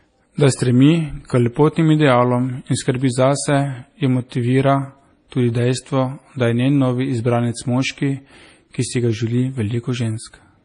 Da stremi k lepotnim idealom in skrbi zase, jo motivira tudi dejstvo, da je njen novi izbranec moški, ki si ga želi veliko žensk.